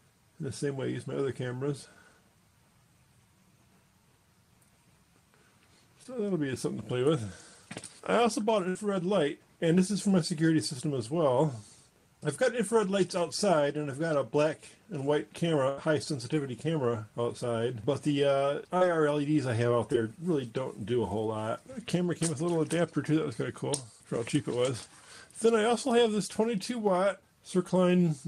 in the same way I use my other cameras. So that'll be something to play with. I also bought infrared light, and this is for my security system as well. I've got infrared lights outside, and I've got a black and white camera, high sensitivity camera outside. But the uh, IR LEDs I have out there really don't do a whole lot. The camera came with a little adapter too, that was kind of cool for how cheap it was. Then I also have this 22 watt Circline